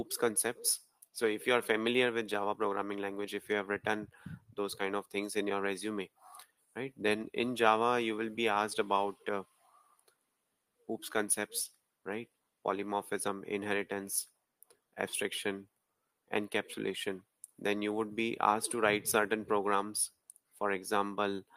OOPS concepts. So, if you are familiar with Java programming language, if you have written those kind of things in your resume, right then in java you will be asked about uh, oops concepts right polymorphism inheritance abstraction encapsulation then you would be asked to write certain programs for example